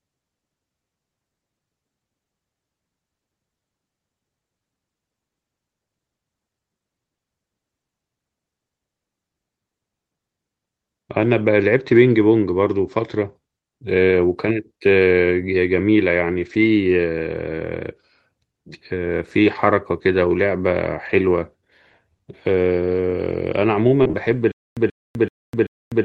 انا بقى لعبت بينج بونج برضو فترة آه، وكانت آه، جميلة يعني في آه، آه، في حركة كده ولعبة حلوة آه، انا عموما بحب